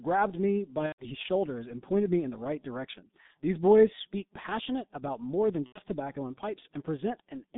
grabbed me by the shoulders and pointed me in the right direction. These boys speak passionate about more than just tobacco and pipes and present an